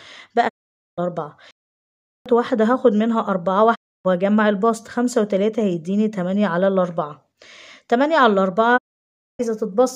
بقى أربعة واحدة هاخد منها أربعة واحدة وهجمع البسط خمسة وتلاتة هيديني تمانية على الأربعة تمانية على الأربعة عايزة تتبسط